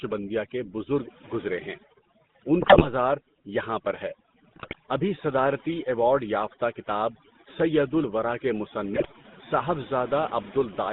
نقشبندیہ کے بزرگ گزرے ہیں۔ ان کا مزار یہاں پر ہے۔ ابھی صدارتی ایوارڈ یافتہ کتاب سیدُ الورٰی کے مصنف صاحبزادہ عبد الدائم